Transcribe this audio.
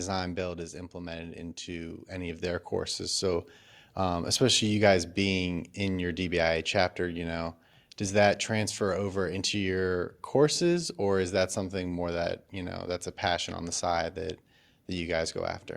design build is implemented into any of their courses. So, um, especially you guys being in your DBIA chapter, you know, does that transfer over into your courses or is that something more that you know that's a passion on the side that that you guys go after